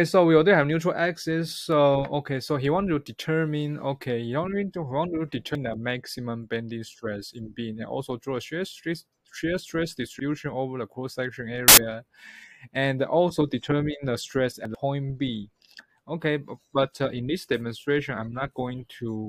So we already have neutral axis. So okay, so he want to determine. Okay, he want to want to determine maximum bending stress in B and also draw shear stress shear stress distribution over the cross section area, and also determine the stress at point B Okay, but uh, in this demonstration, I'm not going to